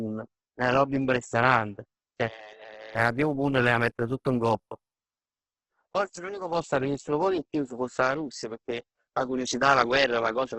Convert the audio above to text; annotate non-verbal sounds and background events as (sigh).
munn. 'Na roba impressionante. (hesitation) 'E 'a piiglià 'o munn e l'e 'a mettere sott e ngopp. Forse l'unico posto arò jess nu poc 'e chiù foss 'a Russia pecchè, p' 'a curiosità, 'a guerra, 'a cosa,